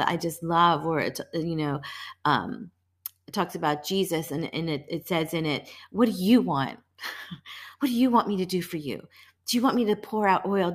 that i just love where it's you know um, it talks about jesus and, and it, it says in it what do you want what do you want me to do for you do you want me to pour out oil